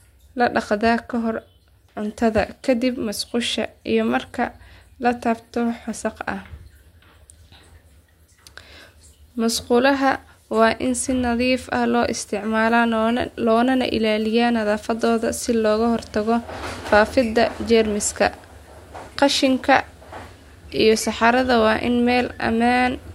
la dhaqaa ka hor cuntada, kadib musqusha, iyo marka la taabto wax wasakh ah. Musqulaha waa in si nadiif ah loo isticmaalaa loona ilaaliyo nadaafadooda si looga hortago faafidda jeermiska. Qashinka iyo saxarada waa in meel ammaan